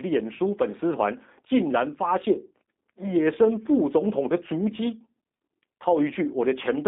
脸书粉丝团竟然发现。野生副总统的足迹，套一句我的前